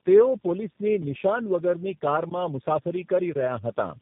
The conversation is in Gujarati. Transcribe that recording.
તેઓ પોલીસની નિશાન વગરની કારમાં મુસાફરી કરી રહ્યાં હતાં.